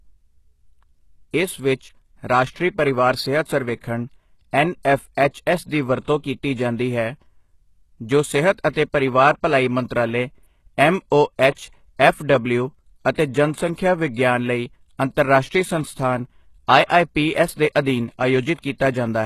ਇਸ ਵਿੱਚ ਰਾਸ਼ਟਰੀ ਪਰਿਵਾਰ ਸਿਹਤ ਸਰਵੇਖਣ ਐੱਨਐੱਫਐੱਚਐੱਸ ਦੀ ਵਰਤੋਂ ਕੀਤੀ ਜਾਂਦੀ ਹੈ ਜੋ ਸਿਹਤ ਅਤੇ ਪਰਿਵਾਰ ਭਲਾਈ ਮੰਤਰਾਲੇ ਐੱਮਓਐੱਚਐੱਫਡਬਲਿਊ ਅਤੇ ਜਨਸੰਖਿਆ ਵਿਗਿਆਨ ਲਈ ਅੰਤਰਰਾਸ਼ਟਰੀ ਸੰਸਥਾਨ ਆਈਆਈਪੀਐੱਸ ਦੇ ਅਧੀਨ ਆਯੋਜਿਤ ਕੀਤਾ ਜਾਂਦਾ